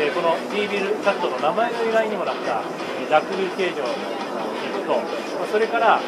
えー、このリービルシャットの名前の由来にもなった濁流形状の軸と、まあ、それから、え